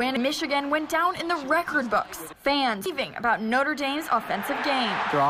win Michigan went down in the record books. Fans raving about Notre Dame's offensive game. Their